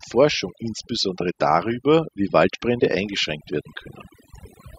Forschung insbesondere darüber, wie Waldbrände eingeschränkt werden können.